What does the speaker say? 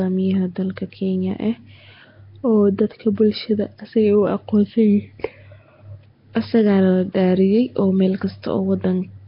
xogamiyaha dalka kenaya ah oo dadka bulshada asaga ayay u aqonsanyihin, asagana la darisya oo malkasto oo wadankasta